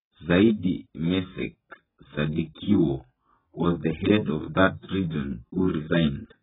Saidi Meck Sadikiwho was the head of that region who resigned.